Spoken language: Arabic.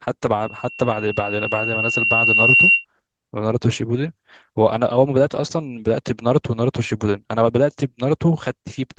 حتى بعد حتى بعد بعد بعد ما نزل بعد ناروتو ناروتو شيبودن هو انا اول ما بدات اصلا بدات بناروتو وناروتو شيبودن انا بدات بناروتو خدت فيه